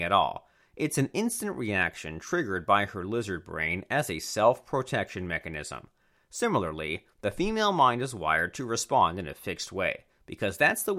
at all. It's an instant reaction triggered by her lizard brain as a self protection mechanism. Similarly, the female mind is wired to respond in a fixed way because that's the